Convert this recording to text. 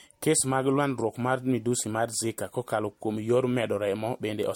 Kes mag landruok mar midusi mar Zika kokalo kuom yor medo remo bende